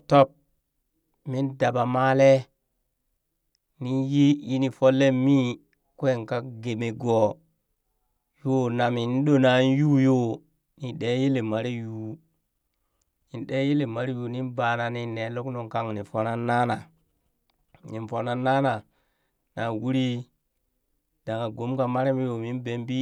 top min daaba malee nin yi yini folem mii kwee ka geemee goo yoo namin ɗoo nayuu yo ni ɗee yele mare yuu nin ɗee yel mare yuu, nin baa na nine luk nuŋ kang nii fona nanaa nin fonaan nana na uri danghe gom ka nerem yoo min bembi